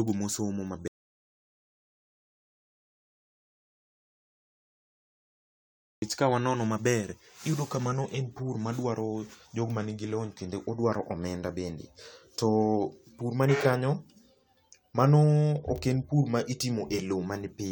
jogo mosomo maber, NIkech ka wanono maber, iyudo ka mano en pur madwaro jogo man gi lony kendo odwaro omenda bende. To pur mani kanyo, mano ok en pur ma itimo e lo mani piny,